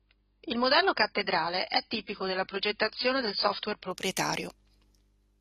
Il modello "cattedrale" è tipico della progettazione del software proprietario.